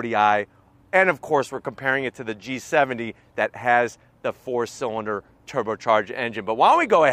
And of course, we're comparing it to the G70 that has the four-cylinder turbocharged engine. But why don't we go